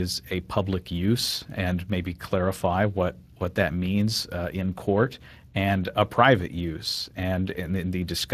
is a public use and maybe clarify what, what that means uh, in court and a private use. And in the